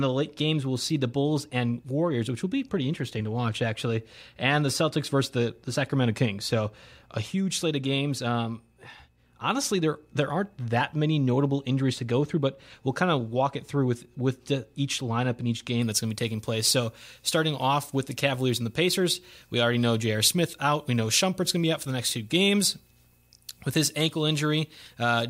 the late games will see the Bulls and Warriors, which will be pretty interesting to watch, actually, and the Celtics versus the, the Sacramento Kings. So a huge slate of games. Um, honestly, there there aren't that many notable injuries to go through, but we'll kind of walk it through with with the, each lineup in each game that's going to be taking place. So, starting off with the Cavaliers and the Pacers, we already know J.R. Smith out. We know Shumpert's going to be out for the next two games. With his ankle injury, uh,